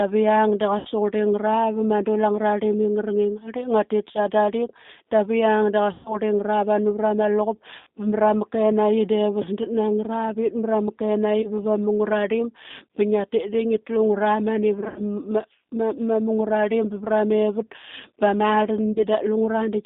yan de qasa qurlingra vama dul angrarlim i ngrangingarl ip ngatit sadarlik davi yang de qasa qurli ngara vanu vra ma luqup ba mra ma kenaqi de vasdat na ngaravit marama kenaqi ba va ma mung ngararlim ba ngiatit de ngi tlu ngara mani pra ma mung ngararlim ba vra mevat. Ba marlangi da lungura de